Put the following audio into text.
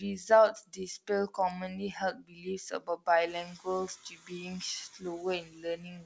results dispel commonly held beliefs about bilinguals to being slower in learning words